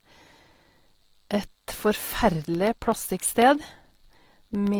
Et forferdelig plastikksted